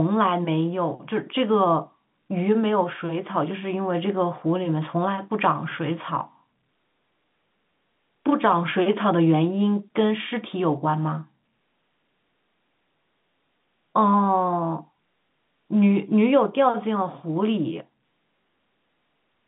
来没有，就是这个鱼没有水草，就是因为这个湖里面从来不长水草。不长水草的原因跟尸体有关吗？哦，女女友掉进了湖里，